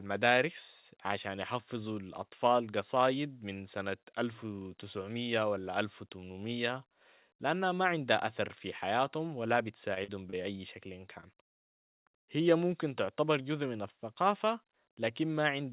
المدارس عشان يحفظوا الأطفال قصايد من سنة الف و تسع مية ولا الف و تمنمية، لأنها ما عندها أثر في حياتهم ولا بتساعدهم بأي شكل كان، هي ممكن تعتبر جزء من الثقافة لكن ما